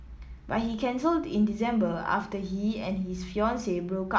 but he cancelled in December after he and his fiancee broke